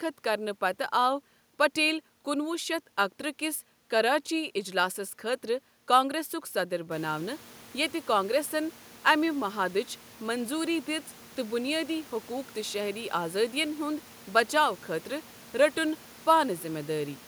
کرنہٕ پتہٕ آو پٹیل کُنوُہ شیتھ اکترٛہ کِس کراچی اجلاسس خٲطرٕ کانگریسُک صدر بناونہٕ یتہِ کانگریسن اَمہِ مُحادٕچ منظوری دِژ تہٕ بنیٲدی حقوٗق تہٕ شہری آزادین ہنٛد بچاو خٲطرٕ رٔٹن پانہٕ زِمٕہ دٲری۔